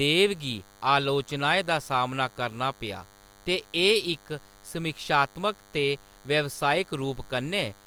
देव गी आलोचनाएं दा सामना करना पेआ, ते एह्‌‌ इक समीक्षात्मक ते व्यावसायिक रूप कन्नै